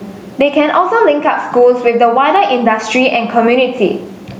they can also link up schools with the wider industry and community